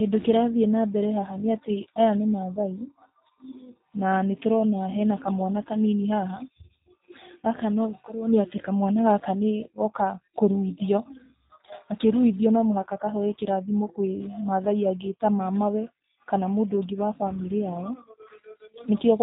Kĩndũ kĩrathiĩ na mbere haha nĩ atĩ aya nĩ mathai, na nĩ tũrona hena kamwana kanini haha, gaka no gakorwo nĩ atĩ kamwana gaka nĩgoka kũruithio, gakĩ ruithio, no mũhaka kahoe kĩrathimo kũrĩ mathai angĩ ta mama we kana mũndũ ũngĩ wa bamĩrĩ yao, nĩkĩo